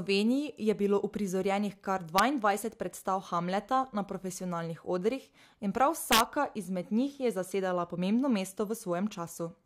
Sloveniji je bilo uprizorjenih kar dvaindvajset predstav Hamleta na profesionalnih odrih in prav vsaka izmed njih je zasedala pomembno mesto v svojem času.